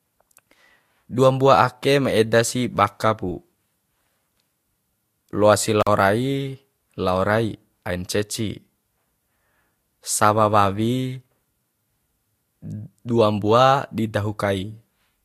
dua mbua ake ma eda si baka pu loasi lao rai lao rai ain ceci sawa wawi dua mbua di dahu kai